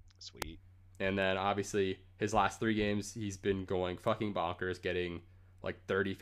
Sweet. And then obviously his last three games, he's been going fucking bonkers, getting like 30